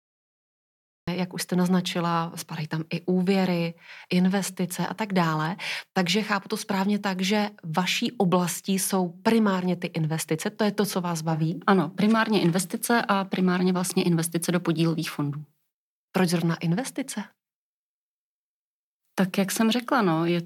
jak už jste naznačila, spadají tam i úvěry, investice a tak dále. Takže chápu to správně tak, že vaší oblastí jsou primárně ty investice. To je to, co vás baví? Ano, primárně investice a primárně vlastně investice do podílových fondů. Proč zrovna investice? Tak jak jsem řekla, no, je,